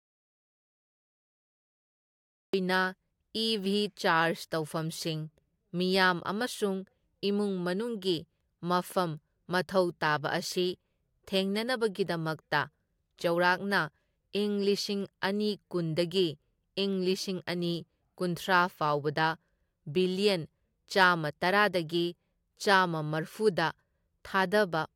ꯑꯣꯏꯅ EV charge ꯇꯧꯐꯝꯁꯤꯡ, ꯃꯤꯌꯥꯝ ꯑꯃꯁꯨꯡ ꯏꯃꯨꯡ ꯃꯅꯨꯡꯒꯤ ꯃꯐꯝ ꯃꯊꯧ ꯇꯥꯕ ꯑꯁꯤ ꯊꯦꯡꯅꯅꯕꯒꯤꯗꯃꯛꯇ ꯆꯧꯔꯛꯅ ꯢꯪ ꯂꯤꯁꯤꯡ ꯑꯅꯤ ꯀꯨꯟꯗꯒꯤ ꯢꯪ ꯂꯤꯁꯤꯡ ꯑꯅꯤ ꯀꯨꯟꯊ꯭ꯔꯥ ꯐꯥꯎꯕꯗ ꯕꯤꯂꯤꯌꯟ ꯆꯥꯝꯃꯇꯔꯥꯗꯒꯤ ꯆꯥꯝꯃꯃꯔꯐꯨꯗ ꯊꯥꯗꯕ